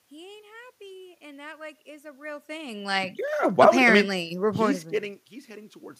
he ain't happy and that like is a real thing like yeah, well, apparently I mean, reportedly. he's getting he's heading towards